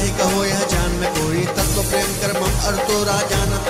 कहो यह जान में कोई तत्व प्रेम कर मम अर तो राजानत